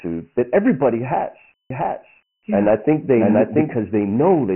that everybody has. Yeah. And I think they because they know they've